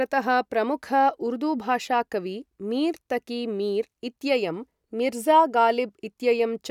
प्रमुख उर्दूभाषा कवी मीर् तकी मीर् इत्ययं, मिर्ज़ा गालिब् इत्ययं